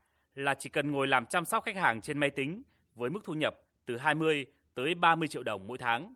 là chỉ cần ngồi làm chăm sóc khách hàng trên máy tính với mức thu nhập từ 20 tới 30 triệu đồng mỗi tháng.